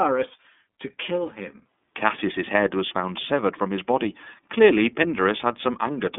Pindarus to kill him. Cassius's head was found severed from his body. Clearly, Pindarus had some anger to